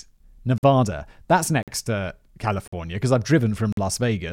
Nevada. That's next to California because I've driven from Las Vegas